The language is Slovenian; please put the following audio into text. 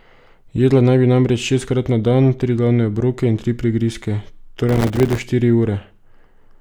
Jedla naj bi namreč šestkrat na dan, tri glavne obroke in tri prigrizke, torej na dve do štiri ure.